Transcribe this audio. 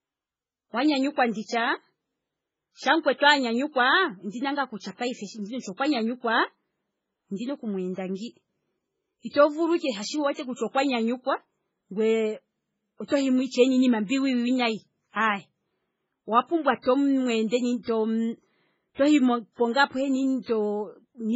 owa nyanyukwa nditsha, shaa m'kwetu anyanyukwa, ondi wete ngaa kutya payife okwa nyanyukwa ondina okumweenda ngi, ino ninga ike shaashi wu wete kutya okwa nyanyukwa. ngweye oto himo itshewe niinima mbi iiwinayi, aye, owa pumbwa to mweende